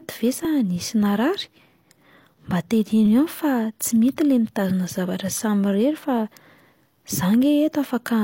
ve sa nisy narary? Mba teneno ihany fa tsy mety ilay mitazona zavatra samirery fa izaho ange eto afaka